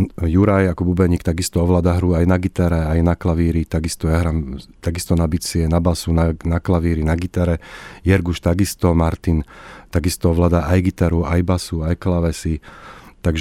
Juraj ako bubeník takisto ovláda hru aj na gitare, aj na klavíri, takisto ja hram takisto na bicie, na basu, na, na klavíri, na gitare. Jerguš takisto, Martin takisto ovláda aj gitaru, aj basu, aj klavesy.